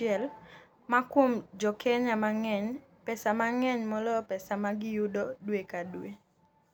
ma kuom Jo-Kenya mang’eny, pesa ma ng’eny moloyo pesa ma giyudo dwe ka dwe.